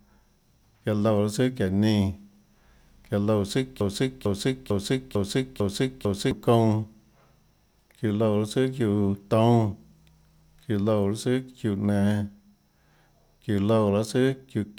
iã loúã raâ tsùà çiáhå çiáhå nínã, iã loúã tsùà çiáhå kounã, iã loúã tsùà çiúã toúnâ, iã loúã raâ tsùàçiúã nenå, iã loúã raâ tsùàçiúã